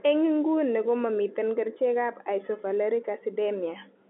En nguni komamiten kerichek ap isovaleric acidemia